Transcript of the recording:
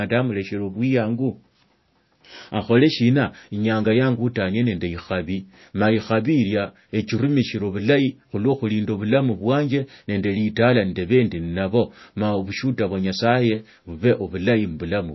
ndamuleshera bwiyangu okhole shina inyanga yangutanie nende ikhabi ma ikhabi ikia echirumisshila bulahi oluso khulinda bulamu bwanje nende litake nende bie ndii nabo ma bushuhuda bwa nyasaye bibe obulahi mubulamu